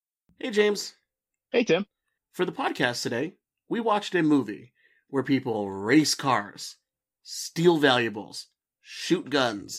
Hey, James. Hey, Tim. For the podcast today, we watched a movie where people race cars, steal valuables, shoot guns,